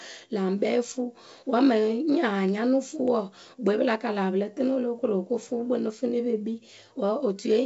lä ŋkpɛ o fuu. Wǝ́ mǝŋ nyaa nya nɨ fuu wɔɔ, gbɨwe pǝ la kala pǝ lǝ tɨnɨ o lóo koru o ko fuu kpǝ nɨ fɨ nɨ pe kpii wǝ́ otuiye